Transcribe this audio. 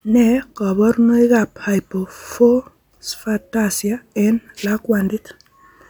Nee kabarunoikab hypophosphatasia eng' lakwandit?